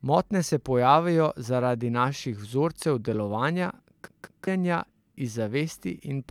Motnje se pojavijo zaradi naših vzorcev delovanja, krmiljenja iz zavesti in